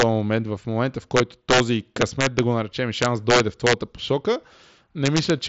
момент, в момента в който този късмет, да го наречем шанс, дойде в твоята посока, не мисля, че